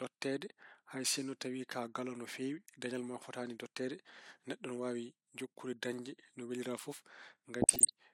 dotteede. Hayi sinno tawi ko a galo feewi dañal ma fotaani dotteede. Neɗɗo ina waawi joggude dañde no weliraa fof ngati